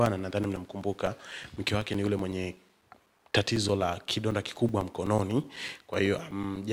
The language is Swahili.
bwana, nadhani mnamkumbuka, mke wake ni yule mwenye tatizo la kidonda kikubwa mkononi. Kwa hiyo um, mm,